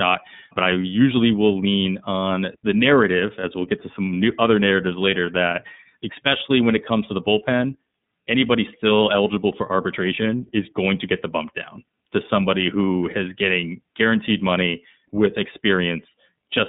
shot. But I usually will lean on the narrative, as we'll get to some new other narratives later. That especially when it comes to the bullpen, anybody still eligible for arbitration is going to get the bump down to somebody who is getting guaranteed money with experience just